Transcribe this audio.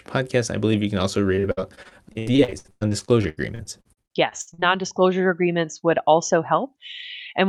podcast. I believe you can also read about NDAs, non-disclosure agreements. Yes, non-disclosure agreements would also help. And